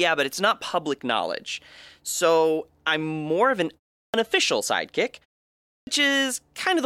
but it's not public knowledge. So I'm more of an unofficial sidekick, which is kind of the